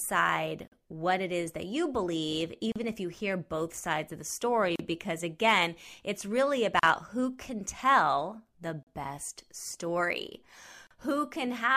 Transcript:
decide what it is that you believe, even if you hear both sides of the story? Because again, it's really about who can tell the best story, who can have